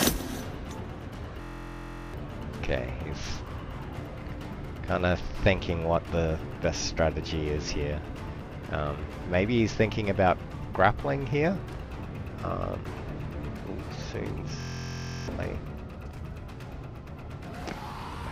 Okay, he's kind of thinking what the best strategy is here. Um, maybe he's thinking about grappling here. Um, uh, we'll soon see shortly.